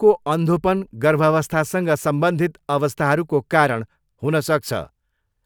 अन्धोपन गर्भावस्थासँग सम्बन्धित अवस्थाहरूको कारण हुन सक्छ,